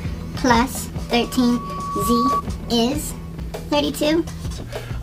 plus 13z is 32.